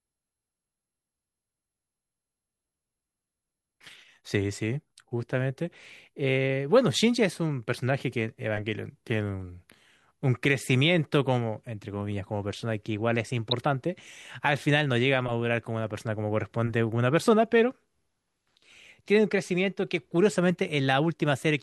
Sí, sí, justamente. Eh, bueno, Shinji es un personaje que en Evangelion tiene un, un crecimiento como, entre comillas, como persona que igual es importante. Al final no llega a madurar como una persona como corresponde a una persona, pero tiene un crecimiento que curiosamente en la última serie